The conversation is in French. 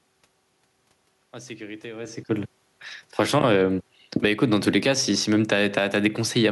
en sécurité, ouais, c'est cool. Franchement, euh, bah écoute, dans tous les cas, si, si même t'as, t'as, t'as des conseils à